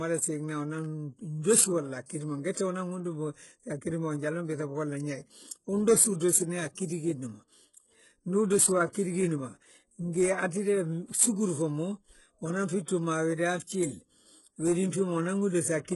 umada siigna unan dosi wolla a ggíti ma ngette unan wundum wi, yaa ggíti ma njali ma mbiiŧa bo bigolla nyaayi. Undosidosina a ggíti giindi ma ndu udosiwi a ggíti giindi ma, ngi hatiden, fsugur fommu, unan fi túm a wéde han bjiil, wédi fi ma unan fi dosi a ggíti